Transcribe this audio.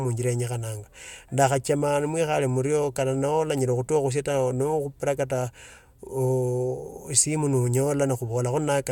nenyekhananga. Ndakhachoma nimwekhare murio kata nolanyara khutokha busie tawe nokhupira kata oooh simu noonyola no khuphola nawe